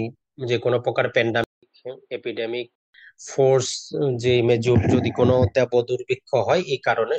যে কোনো প্রকার প্যান্ডামিক এপিডেমিক ফোর্স যে মেজর যদি কোনো দেব দুর্ভিক্ষ হয় এই কারণে